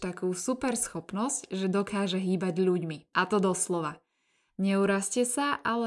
takú super schopnosť, že dokáže hýbať ľuďmi, a to doslova – Neurastie sa, ale